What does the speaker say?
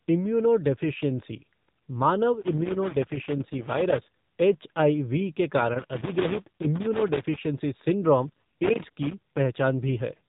Immunodeficiency मानव immunodeficiency virus HIV के कारण अधिग्रहित इम्यूनोडेफ़िशियेंसी सिंड्रोम एड्स की पहचान भी है।